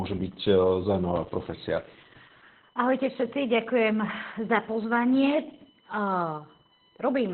môže byť e, zaujímavá profesia. Ahojte všetci, ďakujem za pozvanie. Robím